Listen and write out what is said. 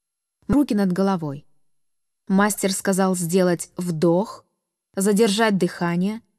руки над головой. Мастер сказал сделать вдох, задержать дыхание —